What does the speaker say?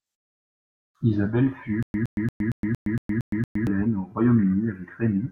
Isabelle fugue Hélène au Royaume-Uni avec Rémy,